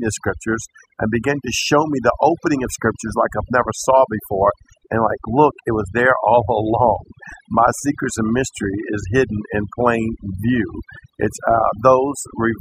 to scriptures and begin to show me the opening of scriptures like I've never saw before. And like, look, it was there all along. My secrets and mystery is hidden in plain view. It's uh, those